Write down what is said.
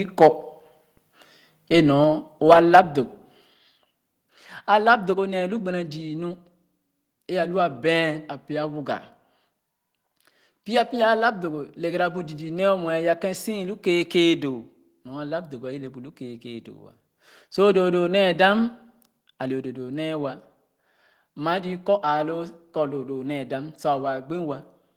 kɔ é nɔr o a lap dogo a lap dogo nee lu gbene zü nu é aa lu a bɛan a pya wuga pie pie a lap dogo le gara bu zü zü nee o muɛ a ya kèn si i lu kéé kéé doo nɔr a lap dogo i le bu lu kéé kéé doo a so doo doo nee dam ale doo doo nee wa maa zü kɔ aalo kɔ doo doo nee dam sa waa gbi wa